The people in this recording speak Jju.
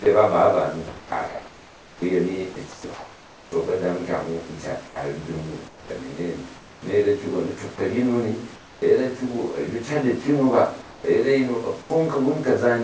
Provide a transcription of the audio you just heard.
dei ba ba ni kaai uyemi ni tyyi ba. So a̱gbodany kyang u u cat a ambyring u u cat wi u nayemi, na̱ yet a̱ntyoru a ni tot karyi nu ni, gu yet antyok, a̱ rgok cat diccu nu ba, a̱ yet a̱yin nu, a̱ pfong ka̱wu, kaza